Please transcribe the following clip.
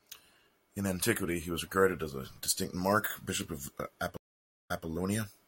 In antiquity he was regarded as a distinct Mark, Bishop of Apollonia.